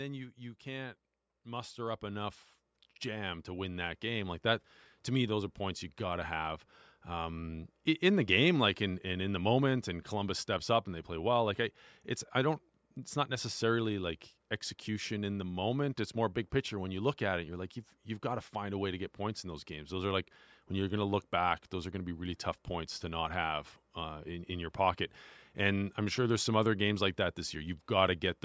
then you you can't muster up enough jam to win that game. Like that to me, those are points you gotta have. Um, in the game, like in, in in the moment, and Columbus steps up and they play well. Like I, it's I don't it's not necessarily like execution in the moment. It's more big picture. When you look at it, you're like, you've you've got to find a way to get points in those games. Those are like when you're going to look back, those are going to be really tough points to not have uh, in in your pocket. And I'm sure there's some other games like that this year. You've got to get